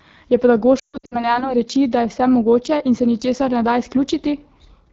Je pedagoško utemeljeno reči, da je vse mogoče in se ničesar ne da izključiti?